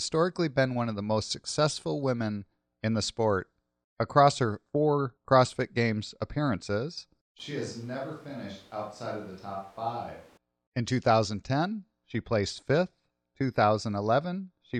historically been one of the most successful women in the sport. Across her four CrossFit Games appearances, she has never finished outside of the top five. In 2010, she placed fifth. 2011, she